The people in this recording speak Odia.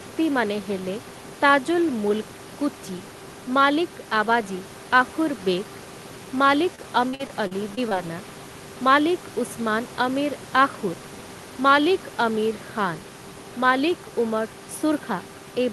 ବ୍ୟକ୍ତିମାନେ ହେଲେ ତାଜୁଲ୍‌ ମୁଲ୍‌କ କୁଚି, ମାଲିକ୍‌ ଆବାଜୀ ଆଖୁର୍‌ ବେକ୍‌, ମାଲିକ୍‌ ଅମୀର୍‌ ଅଲ୍ଲୀ ଦିୱାନା, ମାଲିକ୍‌ ଉସ୍‌ମାନ୍‌ ଅମୀର୍‌ ଆଖୁର୍‌, ମାଲିକ୍‌ ଅମୀର୍‌ ଖାନ୍‌, ମାଲିକ୍‌ ଉମର୍‌ ସୁର୍ଖା